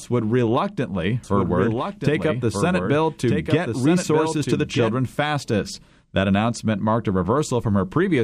would reluctantly, her word, take up the Senate bill to get resources to the children fastest. That announcement marked a reversal from her previous